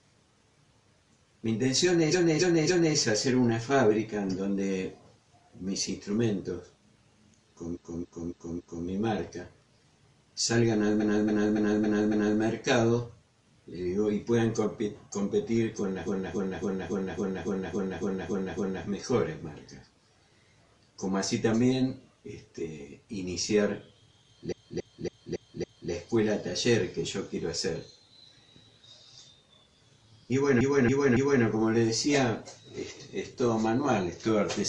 Mi intención es hacer una fábrica en donde mis instrumentos con mi marca salgan al mercado y puedan competir con las mejores marcas. Como así también este, iniciar la escuela taller que yo quiero hacer y bueno, como les decía, es, todo manual, es todo